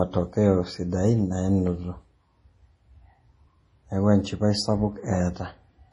matokeo sidain nanoto. Neeku enchipai sapuk eeta.